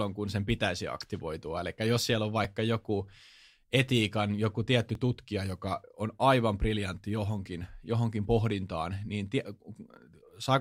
kun sen pitäisi aktivoitua. Eli jos siellä on vaikka joku etiikan joku tietty tutkija, joka on aivan briljantti johonkin, johonkin pohdintaan, niin tie, saako